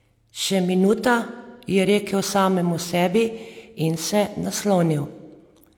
Še minuta, je rekel samemu sebi in se naslonil.